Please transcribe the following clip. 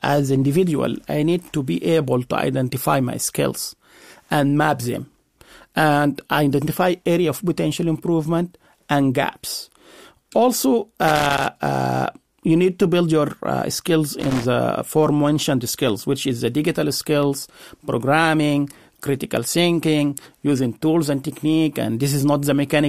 as individual, I need to be able to identify my skills and map them and identify area of potential improvement and gaps. Also, uh, uh, you need to build your uh, skills in the aforementioned skills, which is the digital skills, programming, critical thinking, using tools and technique. And this is not the mechanical